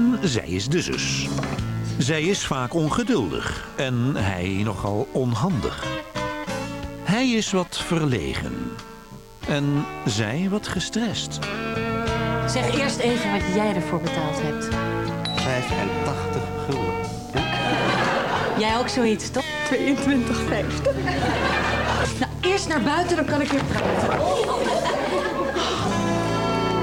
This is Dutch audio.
en zij is de zus. Zij is vaak ongeduldig en hij nogal onhandig. Hij is wat verlegen en zij wat gestrest. Zeg eerst even wat jij ervoor betaald hebt. 85 gulden. Jij ook zoiets, toch? 22,50. nou, eerst naar buiten, dan kan ik weer praten.